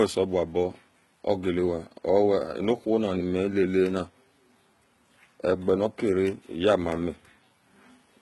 bua oqelalewe or nwhoni nmiiralari eqenikere yimami